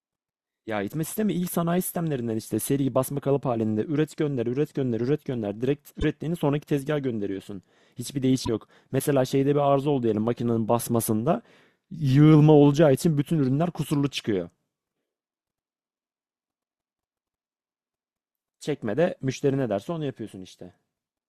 ya itme sistemi ilk sanayi sistemlerinden işte seri basma kalıp halinde üret gönder üret gönder üret gönder direkt ürettiğini sonraki tezgaha gönderiyorsun. Hiçbir değişim yok. Mesela şeyde bir arıza oldu diyelim makinenin basmasında yığılma olacağı için bütün ürünler kusurlu çıkıyor. Çekmede müşteri ne derse onu yapıyorsun işte.